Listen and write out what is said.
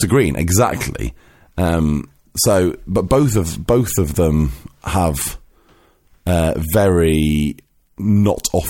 Green, exactly. Um, so, but both of both of them have uh, very not